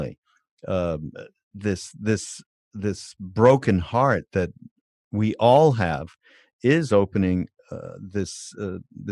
um, uh, this, this, this broken heart that we all have is opening uh, this uh, this